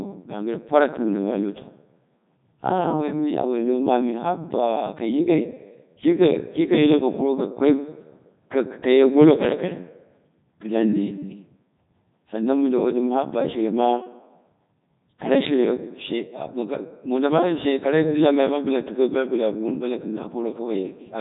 lowo ha gɨre pwarat mɨ dawo a loto, a a wa imi a wai lomami, habba kai yinge kika yile ko puro ka koi, ka kaye golo kakara kai, kɨra nen ni, san nan mɨdawo ɗɨn shirema kara shire she modoma shekara kammal ma bɨla tuke pa, bɨla wun ɓala ko aporo kawai a